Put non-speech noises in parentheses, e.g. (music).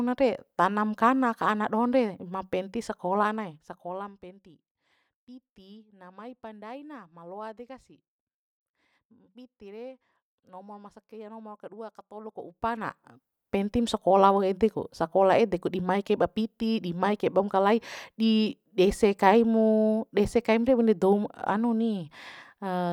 na re tanamkan aka ana dohon re ma penti sakolah ana ee sakolam penti piti na maipa ndai na ma loa deka sih (hesitation) piti re nomo ma sake (unintelligible) roma kadua ka tolu ka upa na pentin sakolah wau ede ku sakola ede ku di mai kaiba piti di mai kaib ma kalai di di dese kaimu dese kaim re bune doum (hesitation) hanu ni (hesitation)